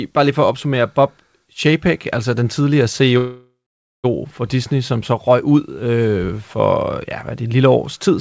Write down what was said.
bare lige for at opsummere, Bob Chapek, altså den tidligere CEO for Disney, som så røg ud øh, for ja, hvad er det, et lille års tid